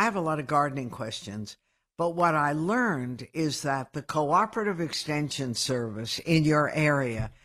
have a lot of gardening questions. But what I learned is that the Cooperative Extension Service in your area